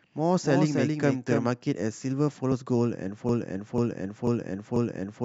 more selling may come to the market as silver follows gold and follows